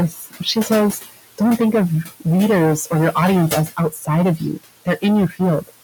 Peirce, she says, Don't think of readers or your audience as outside of you. They're in your field,